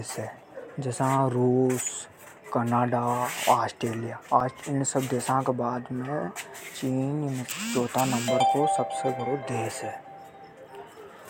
है। जसा रूस कनाडा ऑस्ट्रेलिया अणके बाद में चीन चौथा नंबर को सबसे बड़ों देश है।